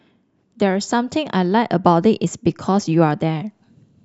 there's something I like about it because you're there